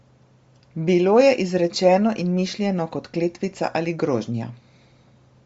Bilo je izrečeno in mišljeno kot kletvica ali grožnja.